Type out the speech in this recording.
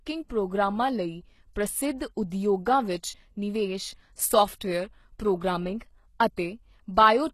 ਪ੍ਰੋਗਰਾਮਾਂ ਲਈ ਪ੍ਰਸਿੱਧ ਉਦਯੋਗਾਂ ਵਿੱਚ ਨਿਵੇਸ਼, ਸਾੱਫਟਵੇਅਰ, ਪ੍ਰੋਗਰਾਮਿੰਗ ਅਤੇ ਬਾਇਓਟੈੱਕ